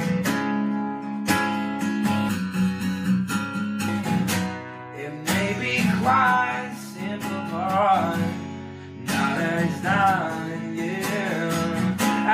It may be quite simple, but done, yeah.